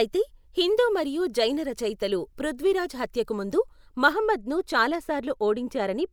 అయితే, హిందూ మరియు జైన రచయితలు పృథ్వీరాజ్ హత్యకు ముందు మహమ్మద్ను చాలాసార్లు ఓడించారని